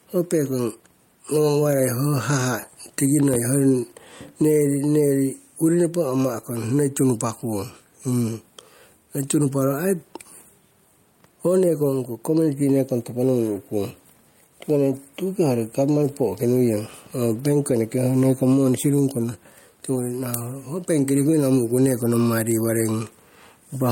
ho pekong ngawangawarei ho haha' nee yii, nee yii urinopo ama'kong nei tunupakuung. Tunuparo ai ho neekong community topo nu'nu'kung tiko ne tu'ki hoyori gapmani po'ki nuiyong bank ko eneke ho nekong moni sirungkong, tiwongori nahah ho ai bank riku inamu'ku neko nommai riwarei ngung. Impa